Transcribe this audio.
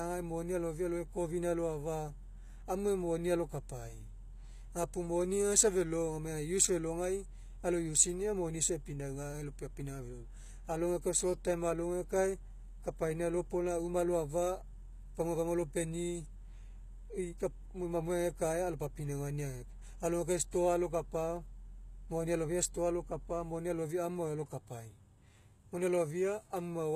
ague ke isa